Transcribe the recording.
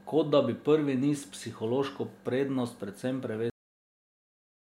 Kot da bi prvi niz psihološko prednost povsem prevesil